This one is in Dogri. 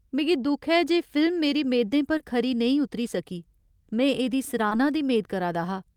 मिगी दुख ऐ जे फिल्म मेरी मेदें पर खरी नेईं उतरी सकी। में एह्दी सराह्ना दी मेद करा दा हा।